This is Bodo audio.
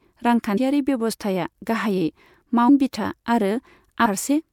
रांखान्थियारि बेब'स्थाया गाहायै मावमिन बिथा आरो फारसे